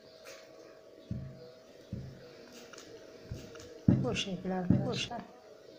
Bu şekilde arkadaşlar.